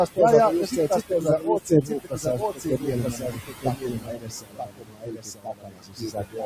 Ja, ja, ja sitten taas toisaalta just se, että sitten kun sä oot siinä ruuhkassa ja sun tekee mieli mennä niin kuin takomaan edessä olevan niin kuin takalasi sisään